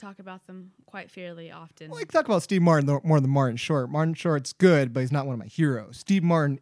talk about them quite fairly often. Well, I talk about Steve Martin more than Martin Short. Martin Short's good, but he's not one of my heroes. Steve Martin